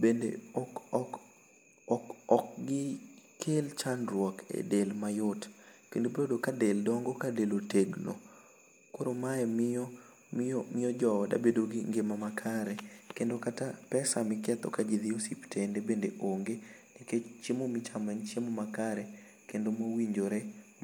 ok kel chandruok e del mayot kendo i biro yudo ka del dongo ka del otegno koro ma e miyo jo oda bedo gi ngima ma kare kendo pesa ma iketho ka ji dhi osiptende bende onge ni kech chiemo mi chamo en chiemo ma kare ma owinjore